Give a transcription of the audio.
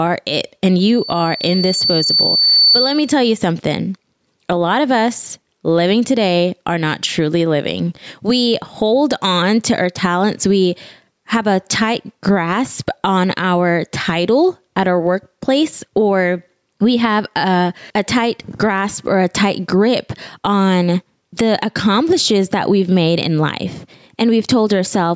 are it and you are indisposable. But let me tell you something a lot of us living today are not truly living. We hold on to our talents, we have a tight grasp on our title at our workplace or we have a, a tight grasp or a tight grip on the accomplishes that we've made in life and we've told ourselves